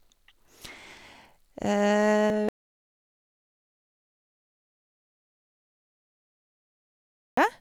året.